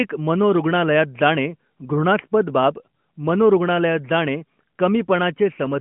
एक मनोरुग्णालयात जाणे घृणास्पद बाब मनोरुग्णालयात जाणे कमीपणाचे समजले